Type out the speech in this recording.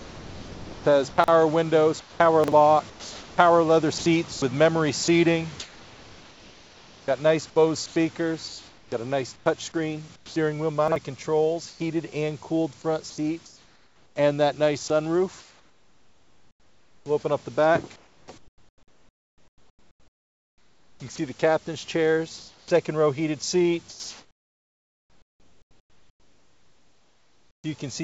says power windows, power locks, power leather seats with memory seating. It's got nice Bose speakers. It's got a nice touchscreen, steering wheel mounted controls, heated and cooled front seats, and that nice sunroof. We'll open up the back. You can see the captain's chairs, second row heated seats, You can see